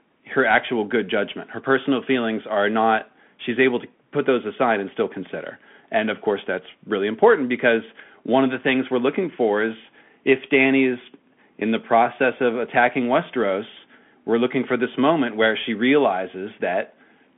her actual good judgment. Her personal feelings are not, she's able to put those aside and still consider. And of course, that's really important because one of the things we're looking for is if Danny is in the process of attacking Westeros, we're looking for this moment where she realizes that